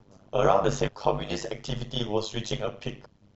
around the same communist activity was reaching a peak